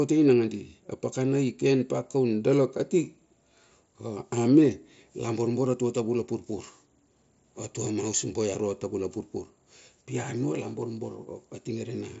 potei nandi, a pakana iken pa kaun dala kati. Ame la borbor atua tavula purpur, atua ma haus boi arua tavula purpur, pianua la borbor atinge rena